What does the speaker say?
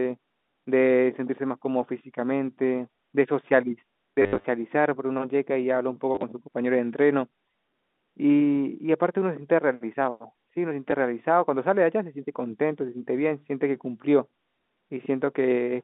de sentirse más cómodo físicamente, de socializ- de socializar, porque uno llega y habla un poco con sus compañeros de entreno. Y, y aparte uno se siente realizado, sí, uno se siente realizado. Cuando sale de allá se siente contento, se siente bien, se siente que cumplió. y siento que es